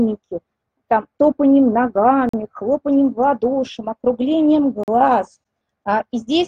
мимики, там, топанием ногами, хлопанием в ладоши, округлением глаз. А, и здесь